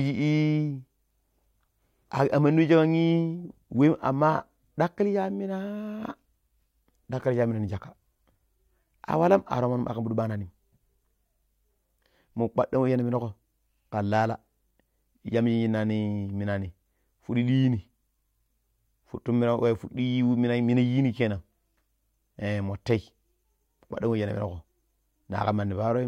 kijii aa amanni we shekam ii we amma dalkilishi. Yamminaaa dikkiji yammuna nin shakka a walam a toomom akam pidi ɓananin mo kpadan we shina penko kan laa laa samji shimani yaminani fudu dijini fuduji mo mina mina shinnani keenan moi tei kpadai wei shina pineko na kam mani paaroim